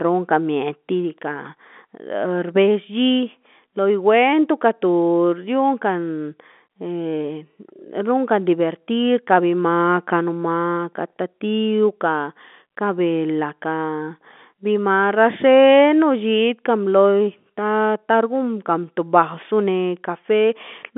ronka mieti diikaꞌ xbell lli loi wento kato diorkan e runkan divertir kan bi makn lo maka ta tiwb ka ka bela ka bi marralle no llinkan loi tan tor gunganto basune ka pe